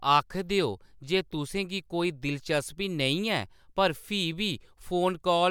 आखदे ओ जे तुसें गी कोई दिलचस्पी नेईं ऐ, पर फ्ही बी फोन काल